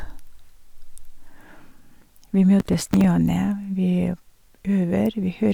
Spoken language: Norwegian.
Vi møtes ny og ne, vi øver, vi